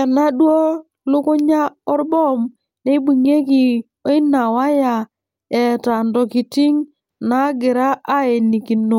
ena duo lukunya orboom neibung'ieki oina waya eeta ntokitin naagira aenikino